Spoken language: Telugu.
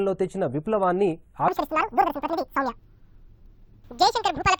తెచ్చిన విప్లవాన్ని ఆవిష్కరిస్తున్నారు దూరదర్శన్ ప్రతినిధి సౌమ్య జయశంకర్ భూపాలపల్లి